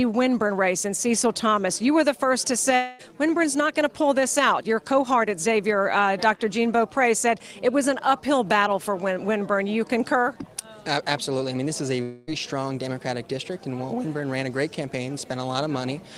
Winburn race and Cecil Thomas. You were the first to say Winburn's not going to pull this out. Your cohort at Xavier, uh, Dr. Gene Beaupre, said it was an uphill battle for Win- Winburn. You concur? Uh, absolutely. I mean, this is a strong Democratic district, and Walt Winburn ran a great campaign, spent a lot of money,